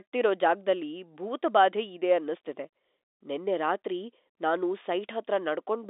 ಕಟ್ತಿರೋ ಜಾಗ್ದಲ್ಲಿ ಭೂತಬಾಧೆ ಇದೆ ಅನ್ನಿಸ್ತಿದೆ. ನೆನ್ನೆ ರಾತ್ರಿ ನಾನು ಸೈಟ್ ಹತ್ರ ನಡ್ಕೊಂಡ್‌